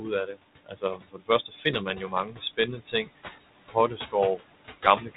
ud af det. Altså, for det første finder man jo mange spændende ting. Potteskov, gamle